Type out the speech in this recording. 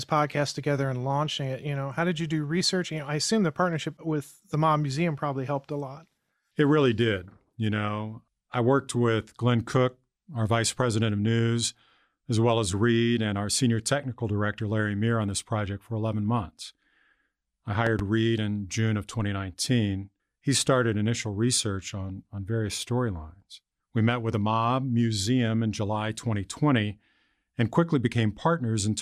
podcast together and launching it. You know, how did you do research? You know, I assume the partnership with the Mob Museum probably helped a lot. It really did. You know, I worked with Glenn Cook, our vice president of news, as well as Reed and our senior technical director, Larry Meir, on this project for 11 months. I hired Reed in June of 2019. He started initial research on, on various storylines. We met with the Mob Museum in July 2020 and quickly became partners and